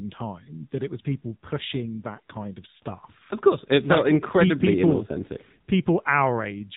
time that it was people pushing that kind of stuff? Of course, it felt like, incredibly people, inauthentic. People our age